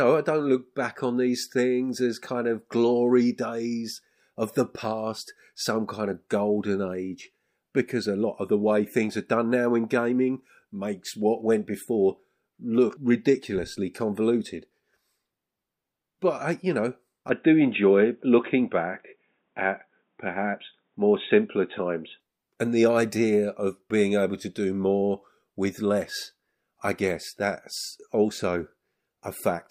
know, I don't look back on these things as kind of glory days of the past, some kind of golden age, because a lot of the way things are done now in gaming makes what went before look ridiculously convoluted. But, you know, I do enjoy looking back at perhaps more simpler times and the idea of being able to do more with less. I guess that's also a factor.